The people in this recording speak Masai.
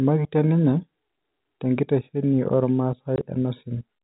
Eimakita ninye tenkitesheni ormasai enosim.